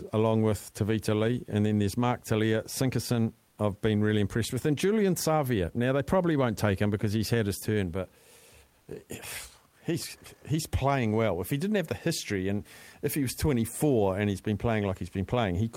along with Tevita Li. And then there's Mark Telea, Sinkerson, I've been really impressed with. And Julian Savea. Now, they probably won't take him because he's had his turn, but. Eh, he's he's playing well. If he didn't have the history, and if he was 24 and he's been playing like he's been playing, he